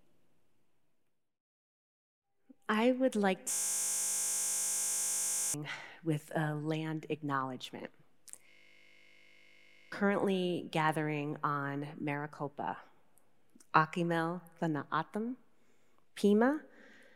I would like morning with a land acknowledgement. currently gathering on Maricopa, Akimel O'odham, Pima,